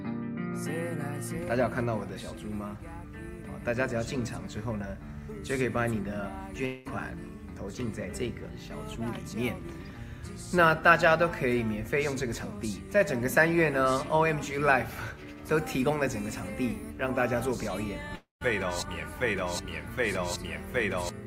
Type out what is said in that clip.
大家有看到我的小猪吗？大家只要进场之后呢，就可以把你的捐款投进在这个小猪里面。那大家都可以免费用这个场地。在整个三月呢，OMG Live 都提供了整个场地让大家做表演，费的哦，免费的哦，免费的哦，免费的哦，